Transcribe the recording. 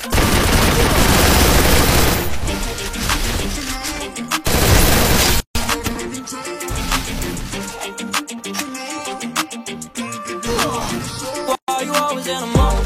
you always in a